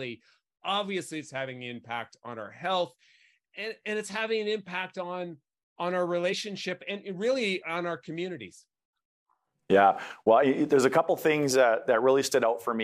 Obviously, it's having an impact on our health and, and it's having an impact on on our relationship and really on our communities yeah, well, there's a couple things uh, that really stood out for